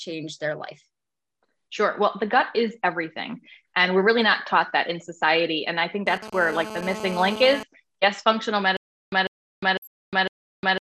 change their life? Sure. Well, the gut is everything. And we're really not taught that in society. And I think that's where like the missing link is yes, functional medicine,